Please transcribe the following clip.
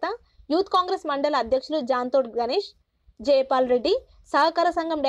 youth Congress మండల అధ్యక్షులు జాన్తోడ్ గణేష్ జయపాల్ రెడ్డి సహకార సంఘం